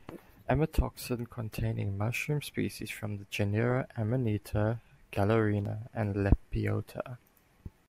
Amatoxin-containing mushroom species from the genera "Amanita", "Galerina" and "Lepiota".